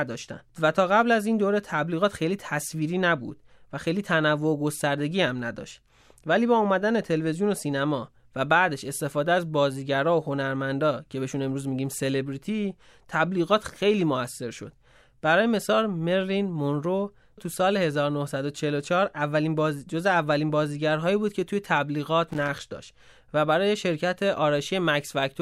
نداشتن و تا قبل از این دوره تبلیغات خیلی تصویری نبود و خیلی تنوع و گستردگی هم نداشت ولی با اومدن تلویزیون و سینما و بعدش استفاده از بازیگرا و هنرمندا که بهشون امروز میگیم سلبریتی تبلیغات خیلی موثر شد برای مثال مرین مونرو تو سال 1944 اولین باز... جز اولین بازیگرهایی بود که توی تبلیغات نقش داشت و برای شرکت آرایشی مکس فکتور